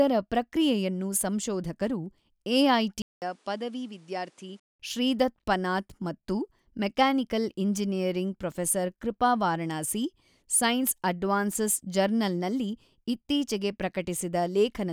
ಇದರ ಪ್ರಕ್ರಿಯೆಯನ್ನು ಸಂಶೋಧಕರು - ಎಐಟಿ ಯ ಪದವಿ ವಿದ್ಯಾರ್ಥಿ ಶ್ರೀದತ್‌ ಪನಾತ್‌ ಮತ್ತು mechanical engineering professor Kripa Varanasi - Science Advances ಜರ್ನಲ್‌ನಲ್ಲಿ ಇತ್ತೀಚಿಗೆ ಪ್ರಕಟಿಸಿದ ಲೇಖನದಲ್ಲಿ